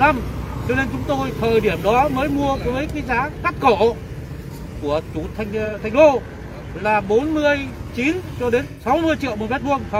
năm cho nên chúng tôi thời điểm đó mới mua với cái giá cắt cổ của chú Thanh ờ, Thanh Đô là 49 cho đến 60 triệu một mét vuông thời